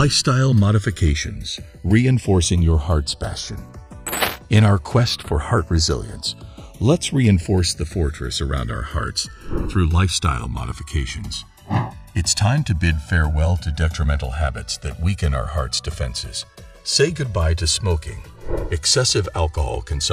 Lifestyle modifications, reinforcing your heart's passion. In our quest for heart resilience, let's reinforce the fortress around our hearts through lifestyle modifications. It's time to bid farewell to detrimental habits that weaken our heart's defenses. Say goodbye to smoking, excessive alcohol